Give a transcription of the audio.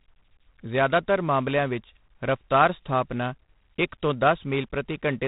ਜ਼ਿਆਦਾਤਰ ਮਾਮਲਿਆਂ ਵਿੱਚ, ਰਫ਼ਤਾਰ ਸਥਾਪਨਾ ਇਕ ਤੋਂ ਦਸ ਮੀਲ ਪ੍ਰਤੀ ਘੰਟੇ